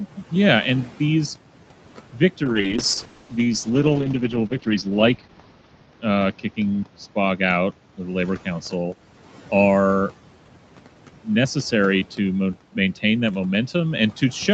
yeah and these victories these little individual victories, like uh, kicking Spog out of the Labor Council, are necessary to mo- maintain that momentum and to